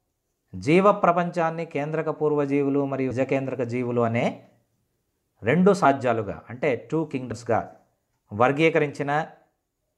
జీవ ప్రపంచాన్ని కేంద్రక పూర్వజీవులు మరియు నిజ కేంద్రక జీవులు అనే రెండు సామ్రాజ్యాలుగా అంటే టూ కింగ్డమ్స్గా వర్గీకరించిన